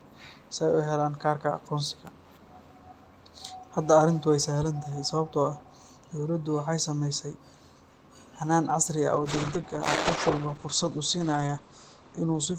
si ay u helaan kaarka aqoonsiga. Hadda arrintu way sahlan tahay, sababtoo ah dowladdu waxay samaysay hannaan casri ah oo degdeg ah oo qof walba fursad u siinaya inuu si